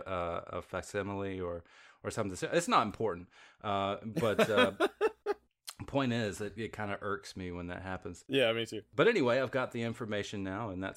a, a facsimile or or something. It's not important, uh, but uh, point is that it kind of irks me when that happens. Yeah, me too. But anyway, I've got the information now, and that's